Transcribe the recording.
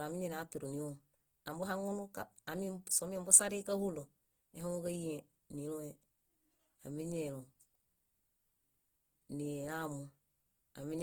Amiñaini aepiru, nílom, ambuhaŋunu sómumbusari káhulo áhaŋuġayiẽe nílõe. Amiñaelom, nilamu,